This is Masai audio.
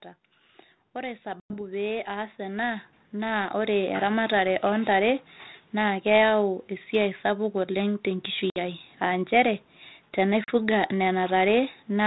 ore sababu pee aas ena naa ore eramatare ontare naa keyau esiai sapuk oleng tenkishui ai anchere tenaifuga nena tare